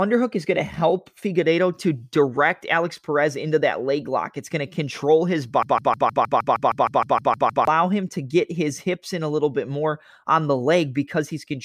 underhook is going to help Figueiredo to direct Alex Perez into that leg lock. It's going to control his bicep, allow him to get his hips in a little bit more on the leg because he's